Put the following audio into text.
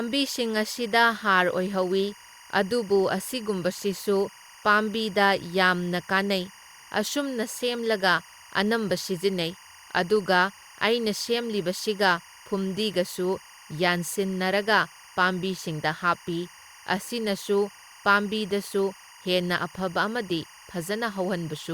ꯄꯥꯝꯕꯤꯁꯤꯡ ꯑꯁꯤꯗ ꯍꯥꯔ ꯑꯣꯏꯍꯧꯢ, ꯑꯗꯨꯕꯨ ꯑꯁꯤꯒꯨꯝꯕꯁꯤꯁꯨ ꯄꯥꯝꯕꯤꯗ ꯌꯥꯝꯅ ꯀꯥꯟꯅꯩ, ꯑꯁꯨꯝꯅ ꯁꯦꯝꯂꯒ ꯑꯅꯝꯕ ꯁꯤꯖꯤꯟꯅꯩ, ꯑꯗꯨꯒ ꯑꯩꯅ ꯁꯦꯝꯂꯤꯕꯁꯤꯒ ꯐꯨꯝꯗꯤꯒꯁꯨ ꯌꯥꯟꯁꯤꯟꯅꯔꯒ ꯄꯥꯝꯕꯤꯁꯤꯡꯗ ꯍꯥꯞꯄꯤ, ꯑꯁꯤꯅꯁꯨ ꯄꯥꯝꯕꯤꯗꯁꯨ ꯍꯦꯟꯅ ꯑꯐꯕ ꯑꯃꯗꯤ ꯐꯖꯅ ꯍꯧꯍꯟꯕꯁꯨ